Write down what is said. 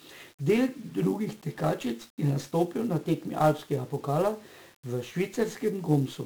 Del drugih tekačic je nastopil na tekmi alpskega pokala v švicarskem Gomsu.